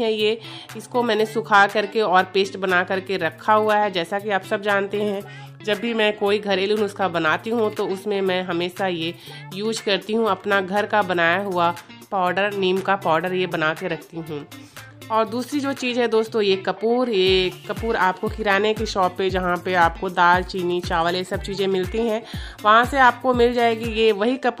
है ये इसको मैंने सुखा करके और पेस्ट बना करके रखा हुआ है जैसा कि आप सब जानते हैं जब भी मैं कोई घरेलू नुस्खा बनाती हूँ तो उसमें मैं हमेशा ये यूज करती हूँ अपना घर का बनाया हुआ पाउडर नीम का पाउडर ये बना के रखती हूँ और दूसरी जो चीज़ है दोस्तों ये कपूर ये कपूर आपको किराने की शॉप पे जहाँ पे आपको दाल चीनी चावल ये सब चीज़ें मिलती हैं वहाँ से आपको मिल जाएगी ये वही